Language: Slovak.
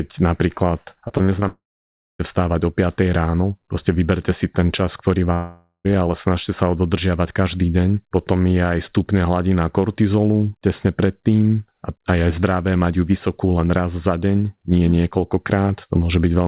keď napríklad, a to neznamená, vstávať o 5 ráno, proste vyberte si ten čas, ktorý vám ale snažte sa ho dodržiavať každý deň. Potom je aj stupne hladina kortizolu tesne predtým a, je zdravé mať ju vysokú len raz za deň, nie niekoľkokrát, to môže byť veľmi